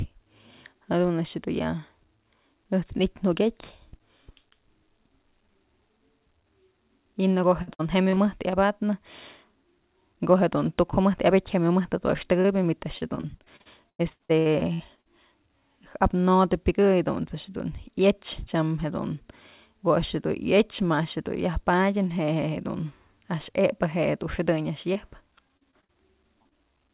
jadunt's dun ya ëjt's i'ityë jukyatyë y në ko'o jedun jeym jumët abatnë ko'o jedun tuk jumëjtë abetyë jëm jumëjtë dun axtëkëbyë myt a'ax jedun este ap nodë pyëkëy dunt's a'a dun yëch tyam jedun ko'o a'ax jedun iëch mä a'ax jedun yaj padyën je'e jedun a'ax epë je'e jedun xëdëñ a'ax yëjpë.